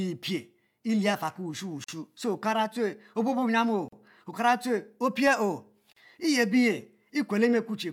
ye pie pia faki wushu wushu so okara tue obuo nyuam pie o eyeh ye ekue ayi be kuo che